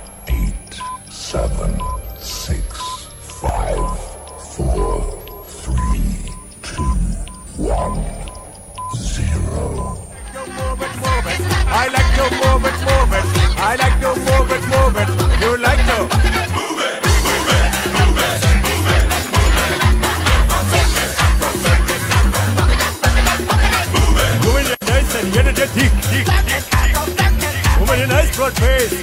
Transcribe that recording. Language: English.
seven, six, five, four, three, two, one, zero. I like to move it, move it. I like to move it, move it. You like to move it, move it, move it, move it, move it. Moving your nice and energetic, dick, dick, dick. nice broad face